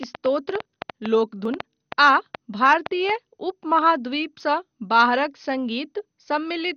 स्तोत्र, लोकधुन, आ भारतीय उपमहाद्वीपसँ बाहरक सङ्गीत सम्मिलित